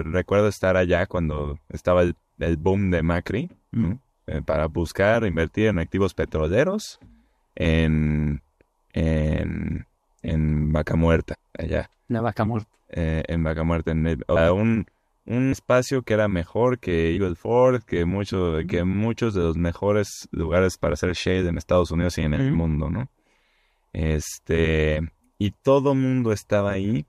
recuerdo estar allá cuando estaba el boom de Macri eh, para buscar invertir en activos petroleros en, en, Vaca Muerta, allá. Eh, en Vaca Muerta. en Vaca Muerta, o sea, un, espacio que era mejor que Eagle Ford, que, mucho, que muchos de los mejores lugares para hacer shade en Estados Unidos y en el mundo, ¿no? Este, y todo mundo estaba ahí